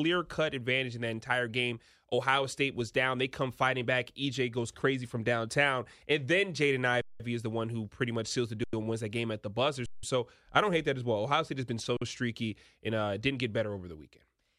clear cut advantage in that entire game, Ohio State was down. They come fighting back. EJ goes crazy from downtown. And then Jaden Ivey is the one who pretty much seals the deal and wins that game at the buzzer. So I don't hate that as well. Ohio State has been so streaky and uh, didn't get better over the weekend.